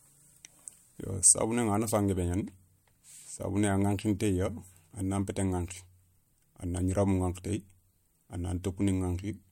Sabouné ηa a nafa nguébé gnani, sabouné an ηakhini téya, a nan npété ηankhi, a na gniramou ηankhi téye a nan topouni ηankhi